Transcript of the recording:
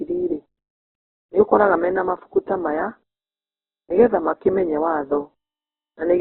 rĩ, nĩ ũkoraga mena mabuku ta maya, nĩgetha makĩmenye watho, na nĩ